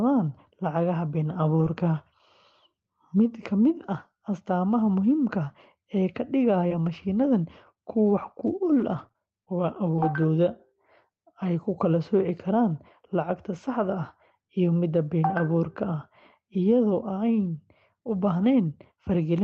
lacagaha been abuurka ah. Mid ka mid ah astaamaha muhiimka ah ee ka dhigaya mashiinnadan kuwo wax ku ool ah waa awooddooda ay ku kala sooci karaan lacagta saxda ah iyo midda been abuurka ah iyadoo aanay u baahnayn faragelin